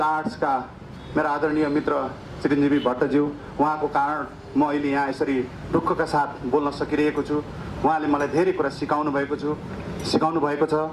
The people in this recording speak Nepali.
आर्ट्सका मेरा आदरणीय मित्र चिरञ्जीवी भट्टज्यू उहाँको कारण म अहिले यहाँ यसरी दुःखका साथ बोल्न सकिरहेको छु उहाँले मलाई धेरै कुरा सिकाउनु भएको छु सिकाउनु भएको